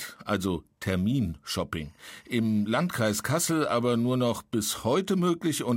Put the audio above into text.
also Terminshopping. Im Landkreis Kassel aber nur noch bis heute möglich und